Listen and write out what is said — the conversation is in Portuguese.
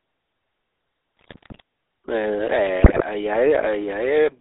É, é, a IA, a IA é